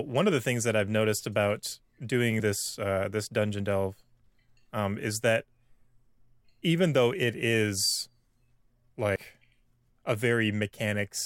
one of the things that i've noticed about doing this uh this dungeon delve um, is that even though it is like a very mechanics